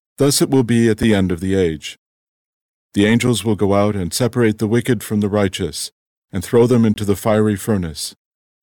Thus it will be at the end of the age. The angels will go out and separate the wicked from the righteous, and throw them into the fiery furnace,